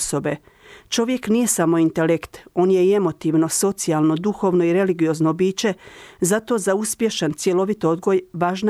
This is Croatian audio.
osobe. Čovjek nije samo intelekt, on je i emotivno, socijalno, duhovno i religiozno biće, zato za uspješan cjelovit odgoj važna